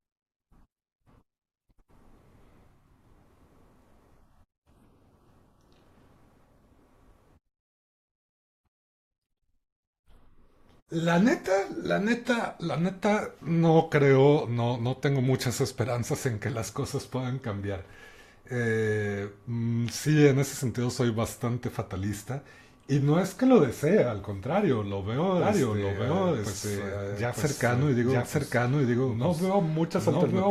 La neta, la neta, la neta, no creo, no, no tengo muchas esperanzas en que las cosas puedan cambiar. Eh, mm, sí, en ese sentido soy bastante fatalista. Y no es que lo desee, al contrario, lo veo este, eh, pues eh, ya cercano y digo, pues no veo muchas alternativas